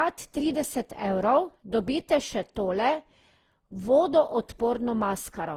nad trideset evrov dobite še tole vodoodporno maskaro.